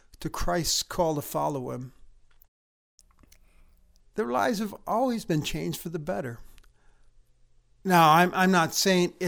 to Christ's call to follow him, their lives have always been changed for the better. Now, I'm, I'm not saying